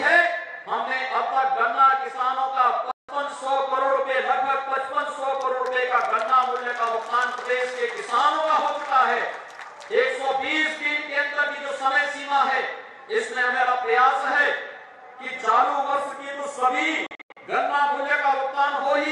है हमने अब तक गन्ना किसानों का पचपन सौ करोड़ रुपए लगभग पचपन सौ